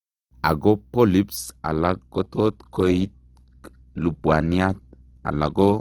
Ako polyps alak kotot koik lubwaniat ala ko